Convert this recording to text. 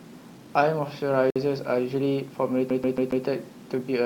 eye moisturisers are usually formulated to be A